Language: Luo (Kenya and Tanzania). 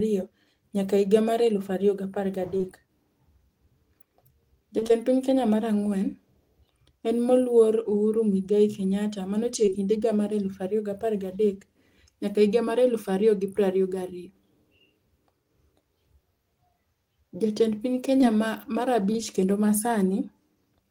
ariyo nyaka apar elufu ariyo gi apar gi adek. Jatend piny Kenya mar ang'wen en moluor Uhuru Muigai Kenyatta mane otiyo ekind higa mar elufu ariyo gi apar gi adek nyaka ehiga mar elufu ariyo gi piero ariyo gi ariyo. Jatend piny Kenya mar abich kendo masani